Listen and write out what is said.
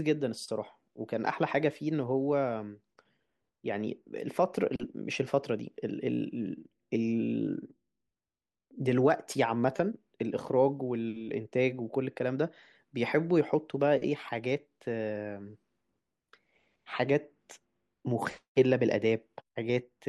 جدا الصراحة وكان احلى حاجة فيه ان هو يعني الفترة مش الفترة دي ال ال ال دلوقتي عامة الإخراج والإنتاج وكل الكلام ده بيحبوا يحطوا بقى إيه حاجات آه، حاجات مخلة بالآداب حاجات